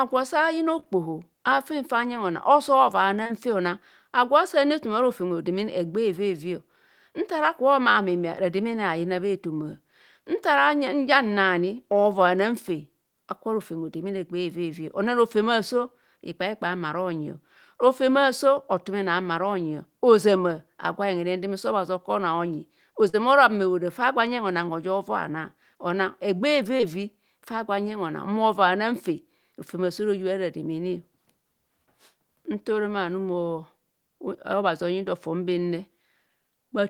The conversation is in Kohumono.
agwo sa ayina okpoho aaten fa anyena oso ovoi honang anang fe onang agwo as anu ethoma ara- rotem rodemene. Akubha rofem hodemen egbee evevio rotem aaso hothumene ha- ama ronyi o, rofem aso ikpaikpai hama ronyi o. Ozama agwo ayenv hedeme so obhazi onang oonyi o ozama ora ame hora fa agwo anyeng honang oja ovai anaar onang egbe evevi fa agwo anyeng honang ma ovoi anang fe rofem aso royubha ara rademene o, nnta orom anum obhazi onyido fon bene, bathe